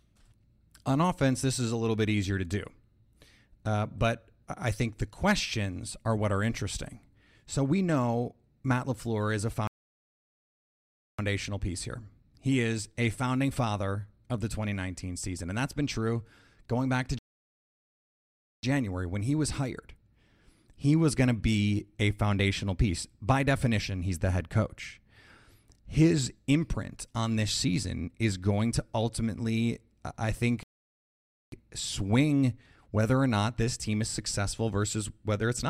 On offense, this is a little bit easier to do. Uh, but I think the questions are what are interesting. So we know Matt LaFleur is a foundational piece here. He is a founding father of the 2019 season. And that's been true going back to January when he was hired. He was going to be a foundational piece. By definition, he's the head coach. His imprint on this season is going to ultimately, I think, swing whether or not this team is successful versus whether it's